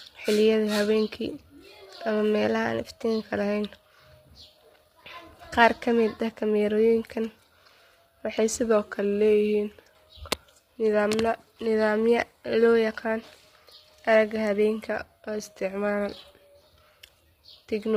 xilliyada habeenkii ama meelaha aan iftiinka lahayn qaar ka mid ah kaamirooyinkan waxay sidoo kale leeyihiin nidaamyo loo yaqaan aragga habeenkii oo isticmaala